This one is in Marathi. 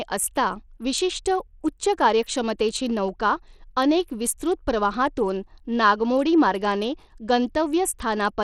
असता, विशिष्ट उच्च कार्यक्षमतेची नौका अनेक विस्तृत प्रवाहांतून नागमोडी मार्गाने गंतव्यस्थानापर्यंत